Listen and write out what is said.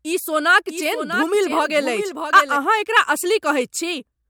ई सोनाक चेन धूमिल भऽ गेल अछि आ अहाँ एकरा असली कहैत छी?